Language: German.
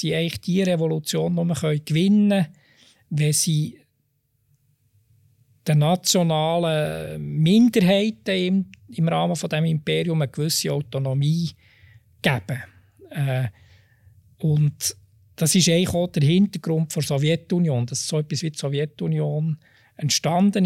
sie eigentlich die Revolution nur gewinnen können, wenn sie den nationalen Minderheiten im, im Rahmen von dem Imperium eine gewisse Autonomie geben. Äh, und das ist eigentlich auch der Hintergrund der Sowjetunion, dass so etwas wie die Sowjetunion entstanden